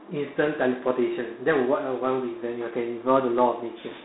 instant teleportation that would be what I want to invent if I can ignore the law of nature